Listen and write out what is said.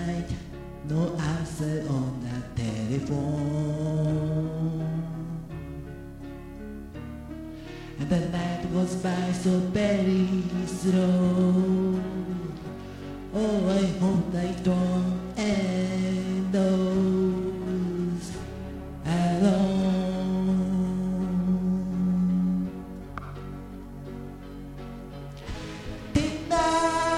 No answer on the telephone And the night goes by so very slow Oh, I hope they don't end those alone. all. Did